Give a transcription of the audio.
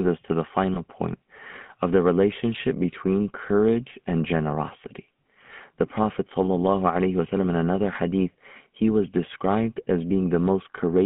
us to the final point of the relationship between courage and generosity. The Prophet Wasallam in another hadith, he was described as being the most